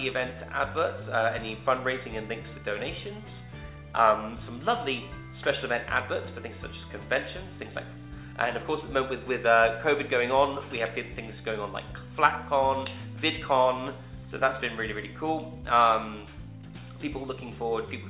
event adverts, uh, any fundraising and links for donations. Um, some lovely special event adverts for things such as conventions, things like and of course, at the moment with, with uh, COVID going on, we have things going on like FlatCon, VidCon, so that's been really, really cool. Um, people looking forward, people